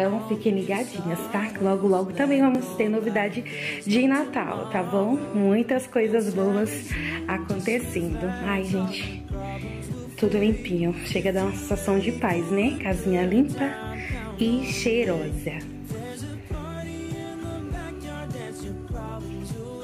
fiquem ligadinhas, tá? Logo, logo também vamos ter novidade de Natal, tá bom? Muitas coisas boas acontecendo. Ai, gente, tudo limpinho. Chega a dar uma sensação de paz, né? Casinha limpa e cheirosa.